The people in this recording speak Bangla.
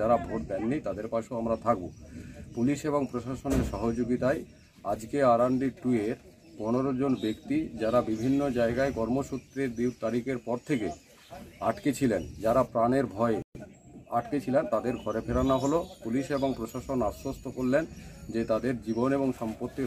যারা ভোট দেননি তাদের পাশেও আমরা থাকব পুলিশ এবং প্রশাসনের সহযোগিতায় আজকে আর আন ডি টু এর পনেরো জন ব্যক্তি যারা বিভিন্ন জায়গায় কর্মসূত্রের দু তারিখের পর থেকে আটকে ছিলেন যারা প্রাণের ভয়ে আটকে ছিলেন তাদের ঘরে ফেরানো হলো পুলিশ এবং প্রশাসন আশ্বস্ত করলেন যে তাদের জীবন এবং সম্পত্তি